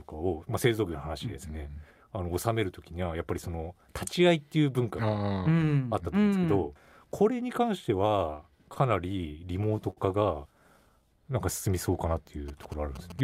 かを、まあ、製造業の話ですね、うんうん、あの収める時にはやっぱりその立ち会いっていう文化があったと思うんですけど、うんうん、これに関してはかなりリモート化がなんか進みそうかなっていうところあるんです、要するに